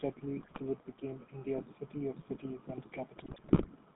steadily till it became India's 'city of cities' and capital".